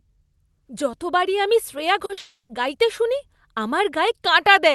যতবার আমি শ্রেয়া ঘোষালকে গাইতে শুনি, আমার গায়ে কাঁটা দেয়।